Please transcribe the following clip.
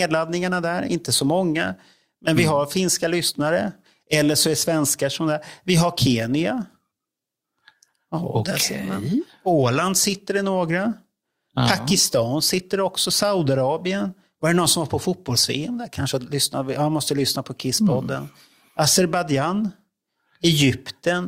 nedladdningarna där, inte så många. Men vi mm. har finska lyssnare. Eller så är svenskar som där. Vi har Kenya. Oh, okay. Åland sitter det några. Ja. Pakistan sitter också. Saudiarabien. Var det någon som var på fotbolls-VM där kanske? Lyssnade, jag måste lyssna på Kisspodden. Mm. Azerbajdzjan. Egypten.